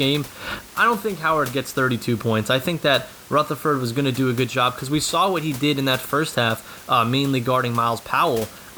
game. I don't think Howard gets 32 points. I think that Rutherford was going to do a good job because we saw what he did in that first half, uh, mainly guarding Myles Powell